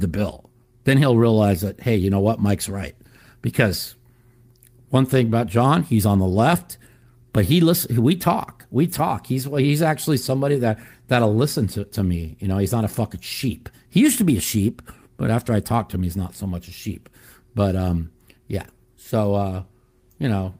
the bill. Then he'll realize that, hey, you know what? Mike's right. Because one thing about John, he's on the left, but he listen. We talk. We talk. He's he's actually somebody that that'll listen to, to me. You know, he's not a fucking sheep. He used to be a sheep but after I talk to him, he's not so much a sheep. But um, yeah. So uh, you know,